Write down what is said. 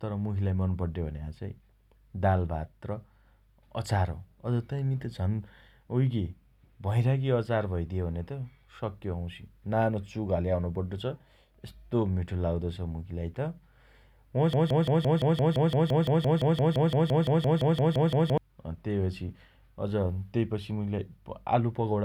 तर, मुखीलाई मन पड्डे भन्या चाई दालभात र अचार हो । अझ ताइमी झन् उइकी भइराईकी अचार भइदिए भनेत सक्यो वाउँछि । नानो चुक हाल्या हुनो पड्डो छ । यस्तो मिठो लाग्दो छ मुखीलाई त । वाउँछि । अँ तेइपछि अझ तेइपछि मुखीलाई अ आलु पकौणापन